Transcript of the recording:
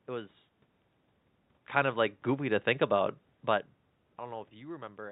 it was kind of like goofy to think about, but I don't know if you remember